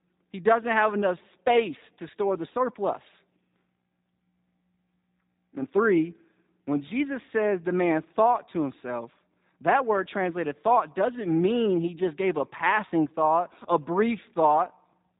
He doesn't have enough space to store the surplus. And three, when Jesus says the man thought to himself, that word translated thought doesn't mean he just gave a passing thought, a brief thought.